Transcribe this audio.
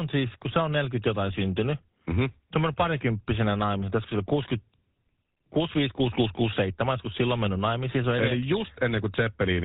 siis, kun se on 40 jotain syntynyt, mm-hmm. semmoinen parikymppisenä naimisen, tässä kun se oli 60 65667, kun silloin mennyt naimisiin. Se siis on edelleen... Eli just ennen kuin Zeppelinin